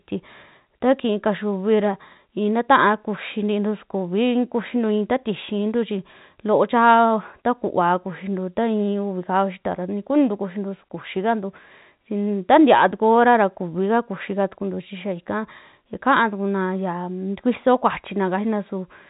ta ki'i kaxiuvi ntuvi ra i'i taata'a kuxiintuntu su kuvi kuxintu taa tixi'intu chi lo'o chaa, ta kuaa kuxintu ntaa i'i, uvi kaa xitaa tu kunintu kuxintu su kuxikantu chi ta nia'a tuku horara kuvika kuxi'i katukuntu chi xaa ika ka'atukuna yaa ntikuisoo kuachina kachina su